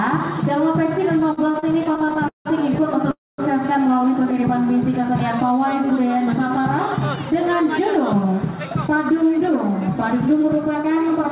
Dalam dan 15 ini Kota Tasik ikut mensukseskan melalui peniriman misi kesenian pawai budaya Nusantara dengan judul Padungdung. Padungdung merupakan